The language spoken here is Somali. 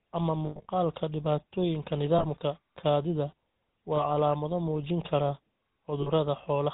ama muuqaalka dhibaatooyinka nidaamka kaadida waa calaamado muujin kara cudurrada xoolaha.